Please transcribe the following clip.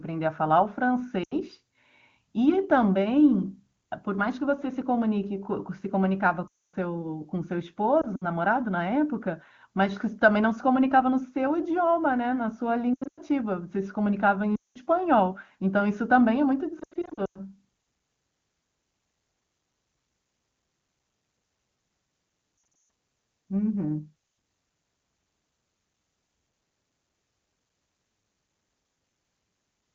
aprender a falar o francês E também, por mais que você se comunique, co- se comunicava seu, com o seu esposo, namorado na época, mas que também não se comunicava no seu idioma, né? Na sua língua nativa. Você se comunicava em espanhol. Então, isso também é muito desafiador. Uhum.